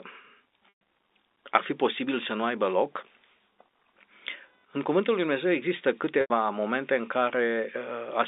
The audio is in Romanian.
ar fi posibil să nu aibă loc. În Cuvântul Lui Dumnezeu există câteva momente în care uh,